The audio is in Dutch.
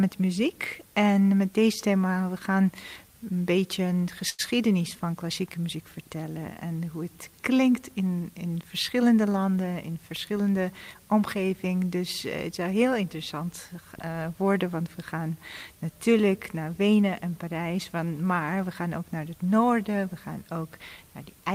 met muziek. En met deze thema, we gaan een beetje een geschiedenis van klassieke muziek vertellen. En hoe het klinkt in, in verschillende landen, in verschillende omgeving. Dus eh, het zou heel interessant eh, worden, want we gaan natuurlijk naar Wenen en Parijs. maar we gaan ook naar het noorden, we gaan ook naar die